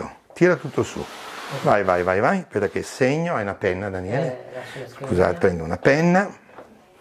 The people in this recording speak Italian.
Tira tutto su. Vai, vai, vai, vai. Aspetta che segno. Hai una penna, Daniele? Eh, Scusate, prendo una penna